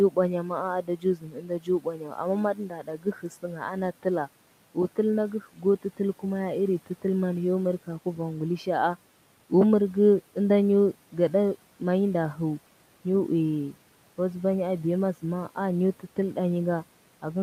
jo bwanya maa ada jo zɚndɚ ɚnda jo bwanya wa. Amma matɚ nda ɗa ji hɚ sɚnyi ano tɚla, ya tɚl nda gɚ gɚzɚya mani nyo mɚr ga kuveung ngulisheaa? O mɚr gɚ ɚnda nyo gaɗa manyi nda hɚu nyo nda uya wazɚ banyi biyama zɚma oo nyo tɚtɚl tanyi nga aka